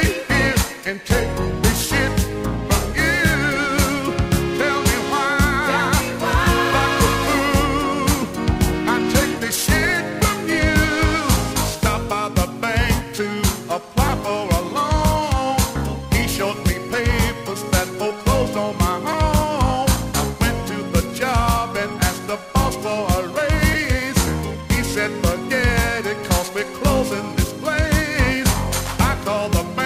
and take the shit from you. Tell me why. why. I shit from you. Stop by the bank to apply for a loan. He showed me papers that foreclosed on my home. I went to the job and asked the boss for a raise. He said, forget it, cause we're closing this place